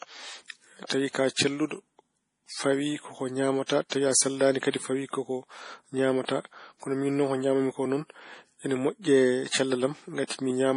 Tawi ko a celluɗo, fawi ko ko ñaamata, tawi a sellaani kadi fawi ko ko ñaamata. Kono min ko ñaamanmi ko noon ine moƴƴi e cellal am ngati mi